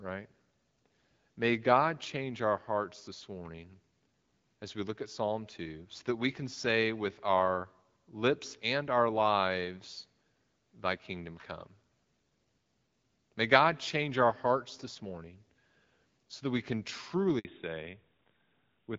right? May God change our hearts this morning as we look at Psalm 2 so that we can say with our lips and our lives, Thy kingdom come. May God change our hearts this morning so that we can truly say with